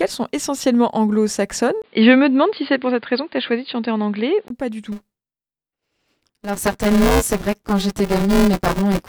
sont essentiellement anglo-saxonnes et je me demande si c'est pour cette raison que tu as choisi de chanter en anglais ou pas du tout. Alors certainement, c'est vrai que quand j'étais gamine, mes parents